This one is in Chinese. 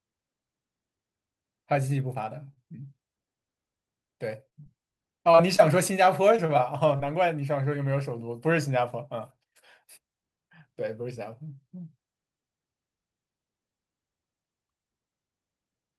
它经济不发达，嗯，对，哦，你想说新加坡是吧？哦，难怪你想说又没有首都，不是新加坡，嗯。对，不是峡谷，